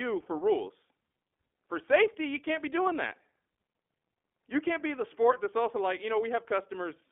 you for rules. For safety, you can't be doing that. You can't be the sport that's also like you know we have customers